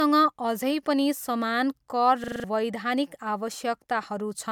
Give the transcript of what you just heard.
अझै पनि समान कर वैधानिक आवश्यकताहरू